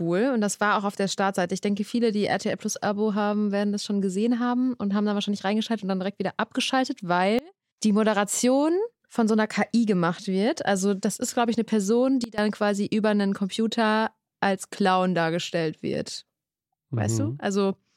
und das war auch auf der Startseite. Ich denke, viele, die RTL Plus Abo haben, werden das schon gesehen haben und haben dann wahrscheinlich reingeschaltet und dann direkt wieder abgeschaltet, weil die Moderation von so einer KI gemacht wird. Also das ist, glaube ich, eine Person, die dann quasi über einen Computer als Clown dargestellt wird. Weißt mhm. du? Also